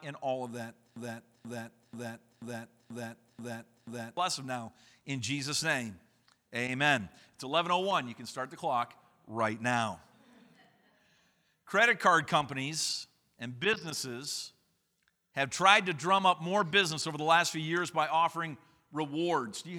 in all of that. bless them now. In Jesus' name, amen. It's 11.01. You can start the clock right now. Credit card companies and businesses have tried to drum up more business over the last few years by offering rewards. Do you